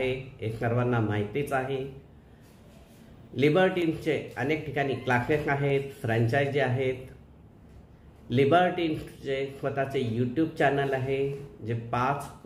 हे सर्वांना माहितीच आहे लिबर्टीनचे अनेक ठिकाणी क्लासेस आहेत फ्रँचायजी आहेत लिबर्टीन्सचे स्वतःचे यूट्यूब चॅनल आहे जे पाच